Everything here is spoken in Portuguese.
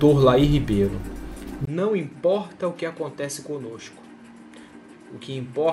Laí Ribeiro. Não importa o que acontece conosco, o que importa